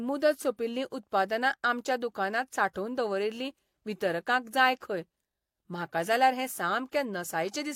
मुदत सोंपिल्लीं उत्पादनां आमच्या दुकानांत सांठोवन दवरिल्लीं वितरकांक जाय खंय. म्हाका जाल्यार हें सामकें नसायेचें दिसता.